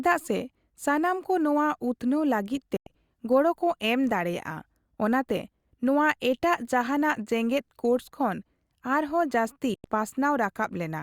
ᱪᱮᱫᱟᱜᱥᱮ ᱥᱟᱱᱟᱢ ᱠᱚ ᱱᱚᱣᱟ ᱩᱛᱱᱟᱹᱣ ᱞᱟᱹᱜᱤᱫ ᱛᱮ ᱜᱚᱲᱚ ᱠᱚ ᱮᱢ ᱫᱟᱲᱮᱭᱟᱜᱼᱟ ᱚᱱᱟᱛᱮ ᱱᱚᱣᱟ ᱮᱴᱟᱜ ᱡᱟᱸᱦᱟᱱᱟ ᱡᱮᱜᱮᱫ ᱠᱳᱥ ᱠᱷᱚᱱ ᱟᱨᱦᱚᱸ ᱡᱟᱹᱥᱛᱤ ᱯᱟᱥᱱᱟᱣ ᱨᱟᱠᱟᱵ ᱞᱮᱱᱟ